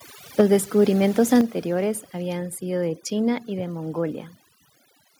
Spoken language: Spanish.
Los descubrimientos anteriores habían sido de China y de Mongolia.